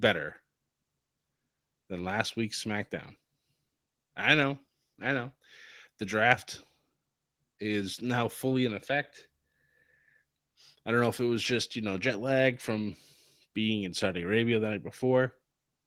better than last week's SmackDown. I know. I know. The draft is now fully in effect I don't know if it was just, you know, jet lag from being in Saudi Arabia the night before.